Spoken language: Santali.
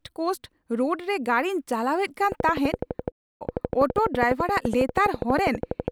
ᱤᱥᱴᱠᱳᱥᱴ ᱨᱳᱰᱨᱮ ᱜᱟᱹᱰᱤᱧ ᱪᱟᱞᱟᱣ ᱮᱫᱠᱟᱱ ᱛᱟᱦᱮᱸᱫ ᱚᱴᱳ ᱰᱟᱭᱵᱚᱨᱼᱟᱜ ᱞᱮᱛᱟᱲ ᱦᱚᱨᱮᱱ